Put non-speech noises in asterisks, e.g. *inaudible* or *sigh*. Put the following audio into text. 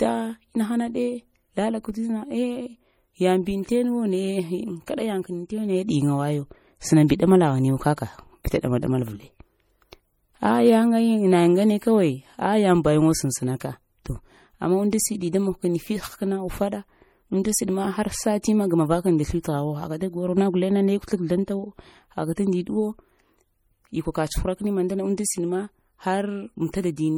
inahana ɗe lala *unintelligible* eh yaŋbi aŋ tenwo naye, kaɗa yaŋ kəni aytenu naye ɗiŋawayo, sənaŋbi ɗamala ghri wo kaka, vita ɗama-ɗama vəlee ah yanəyiŋ nayiŋ ŋgane kawai aln yaŋbayiŋwo sənsənaka amma unnad siɗi fit həkəna, ufaɗa unnda siɗima har satinna gamavakəni nda sləwitghaghu haka da korana guleŋe ne tə kuzləŋtawo haka nda ndiɗwo ikwa ka tsuhura kəni mandana unnda siɗ ma har məta dadini.